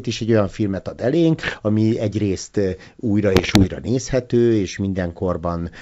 és egy olyan filmet ad elénk, ami egyrészt újra és újra nézhető, és mindenkorban